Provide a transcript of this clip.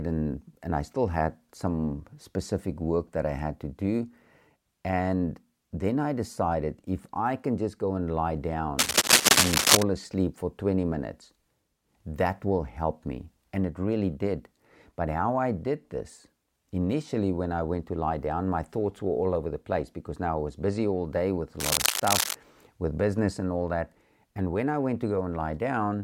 and and I still had some specific work that I had to do and then I decided if I can just go and lie down and fall asleep for 20 minutes, that will help me. And it really did. But how I did this, initially when I went to lie down, my thoughts were all over the place because now I was busy all day with a lot of stuff, with business and all that. And when I went to go and lie down,